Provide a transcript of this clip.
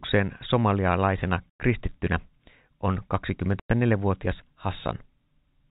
somalialaisena kristittynä, on 24-vuotias Hassan.